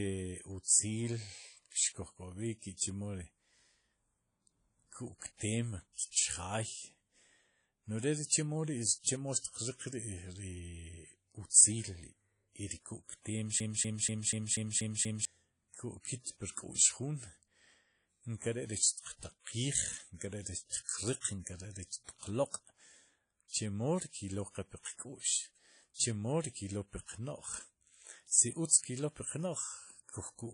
ri utziil xkuj k'ob'ik i chimo ri ku'ukteem chjaay no'j re ri chemo ri chemo xtiq riq ri' ri utziil y ri ku'kteem ku'kit pur k'u'x juun nkere'rech xtiq taqiij, nkere'rech xtiq riq, nkere'rech xtiq loq'chemo ri klow qe puq k'u'x chemo ri kylow puq no'j si utz klow ppuq no'j kuj